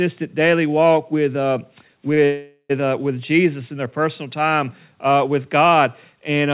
consistent daily walk with, uh, with, uh, with Jesus in their personal time uh, with God. And,